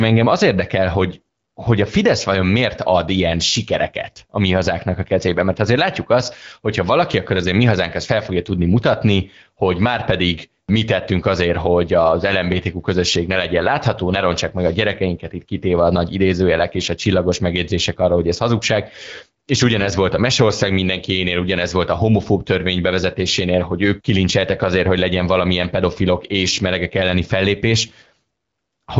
engem az érdekel, hogy hogy a Fidesz vajon miért ad ilyen sikereket a mi hazánknak a kezébe? Mert azért látjuk azt, hogyha valaki, akkor azért mi hazánk ezt fel fogja tudni mutatni, hogy már pedig mi tettünk azért, hogy az LMBTQ közösség ne legyen látható, ne rontsák meg a gyerekeinket, itt kitéve a nagy idézőjelek és a csillagos megjegyzések arra, hogy ez hazugság. És ugyanez volt a Meseország mindenkiénél, ugyanez volt a homofób törvény bevezetésénél, hogy ők kilincseltek azért, hogy legyen valamilyen pedofilok és melegek elleni fellépés hogy